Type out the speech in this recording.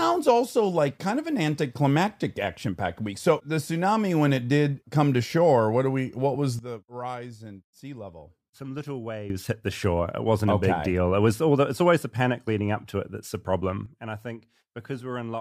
sounds also like kind of an anticlimactic action packed week. So the tsunami, when it did come to shore, what do we? What was the rise in sea level? some little waves hit the shore. It wasn't a okay. big deal. It was all the, it's always the panic leading up to it that's the problem. And I think because we were in